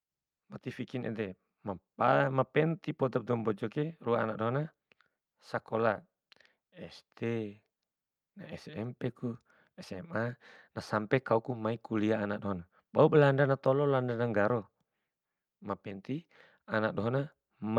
wati fikina ede, ma pa, ma penti podap dou mbojoke ru'u ana dohona sakola, sd, na smp ku, sma, na sampe kauku mai kulia ana dohon, bauba landa tolo, landana nggaro, ma penti ana dohona